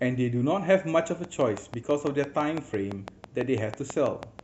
and they do not have much of a choice because of their time frame that they have to sell